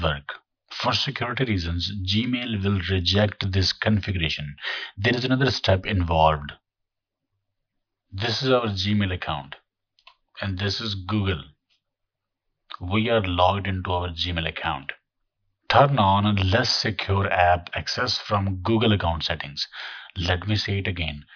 work. For security reasons, Gmail will reject this configuration. There is another step involved. This is our Gmail account and this is Google. We are logged into our Gmail account. Turn on less secure app access from Google account settings. Let me say it again